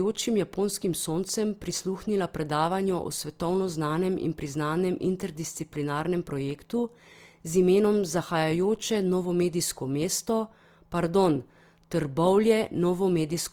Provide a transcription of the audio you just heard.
japonskim soncem prisluhnila predavanju o svetovno znanem in priznanem interdisciplinarnem projektu z imenom Zahajajoče novomedijsko mesto, pardon, Trbovlje novomedijsko